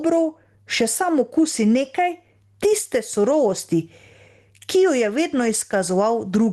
Bobrov še sam okusi nekaj tiste surovosti, ki jo je vedno izkazoval